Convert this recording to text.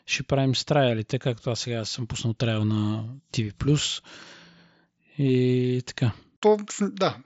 ще правим с трайлите, както аз сега съм пуснал трайл на TV+. И така. То, да,